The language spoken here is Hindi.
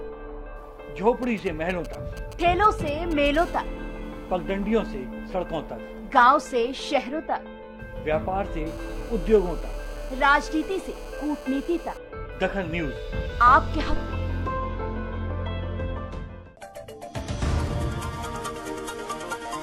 तक झोपड़ी से महलों तक ठेलों से मेलों तक पगडंडियों से सड़कों तक गांव से शहरों तक व्यापार से उद्योगों तक राजनीति से कूटनीति तक दखन न्यूज आपके हक